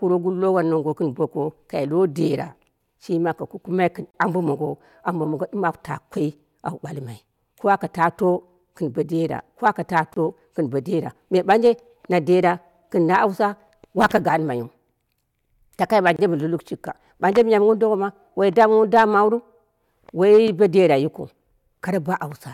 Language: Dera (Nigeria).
puroguruwu lowa nongo gɨn boko kai lo dera, shi mi aka kukumai gɨn ambo mongo ambo mongo ɗɨm au ta koi, au ɓalmai ko aka ta to gɨn bodera ko aka ta to gɨn bodera, me ɓanje na dera gɨn na hausha waka gaanmaiyiu, takai ɓanje mɨn lulukshukka, ɓanje miya wun do wa ma woi damuwuni dammaru woi bo dera yikɨu kara bo hausha